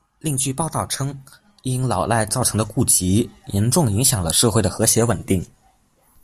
另据报道称，因“老赖”造成的痼疾，严重影响了“社会的和谐稳定”